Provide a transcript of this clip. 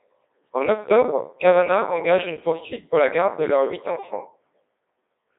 En octobre, Cavanagh engage une poursuite pour la garde de leurs huit enfants.